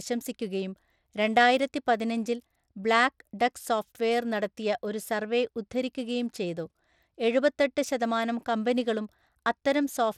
പ്രശംസിക്കുകയും രണ്ടായിരത്തിപതിനഞ്ചില്‍ Black Duck software നടത്തിയ ഒരു സർവേ ഉദ്ധരിക്കുകയും ചെയ്‌തു, എഴുപത്തെട്ടു ശതമാനം കമ്പനികളും അത്തരം